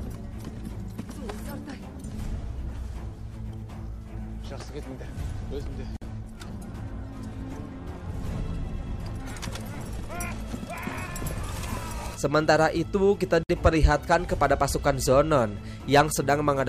Sementara itu, kita diperlihatkan kepada pasukan Zonon yang sedang mengadakan